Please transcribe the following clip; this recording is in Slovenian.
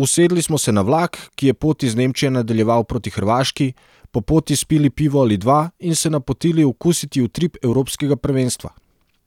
Usedli smo se na vlak, ki je pot iz Nemčije nadaljeval proti Hrvaški, po poti spili pivo ali dva, in se napotili okusiti utrip evropskega prvenstva.